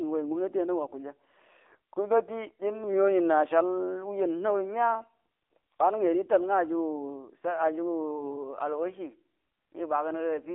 gə ngai ngə gumnati anamu go akulya yo di dində migau uh a shal wujan hawi miya wannungə yem ital nnga ajugu-ajugu alwashu ibagənə rə afishe